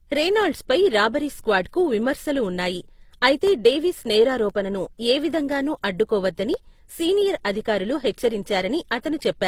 రేనాల్డ్స్పై robbery స్క్వాడ్కు విమర్శలు ఉన్నాయి, అయితే డేవిస్ నేరారోపణను ఏ విధంగానూ అడ్డుకోవద్దని సీనియర్ అధికారులు హెచ్చరించారని అతను చెప్పారు.